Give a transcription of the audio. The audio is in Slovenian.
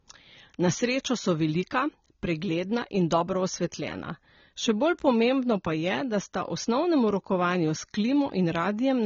Na srečo so velika, pregledna in dobro osvetljena, še bolj pomembno pa je, da sta osnovnemu rokovanju s klimo in radiem